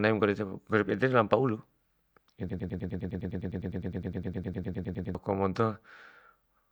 nai nggorip ede- nggorip ede lampa ulu, itu. komoda, au